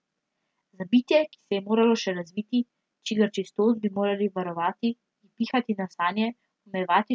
Za bitje, ki se je moralo še razviti, čigar čistost bi moral varovati, ji pihati na sanje, omejevati